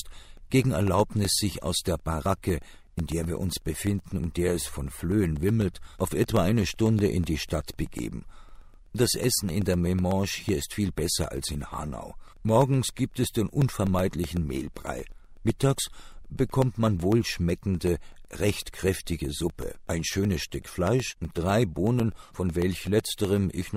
gegen Erlaubnis sich aus der Baracke, in der wir uns befinden und der es von Flöhen wimmelt, auf etwa eine Stunde in die Stadt begeben. Das Essen in der Memange hier ist viel besser als in Hanau. Morgens gibt es den unvermeidlichen Mehlbrei. Mittags bekommt man wohlschmeckende, recht kräftige Suppe, ein schönes Stück Fleisch und drei Bohnen, von welch letzterem ich